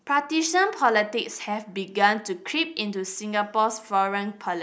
partisan politics has begun to creep into Singapore's foreign